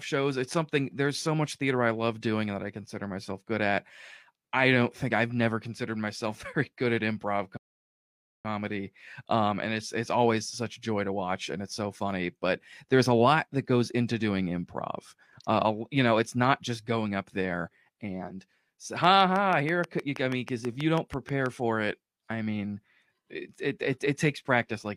shows. It's something, there's so much theater I love doing and that I consider myself good at. I don't think I've never considered myself very good at improv comedy, um, and it's it's always such a joy to watch, and it's so funny. But there's a lot that goes into doing improv. Uh, you know, it's not just going up there and ha ha here. I mean, because if you don't prepare for it, I mean, it, it it, it takes practice like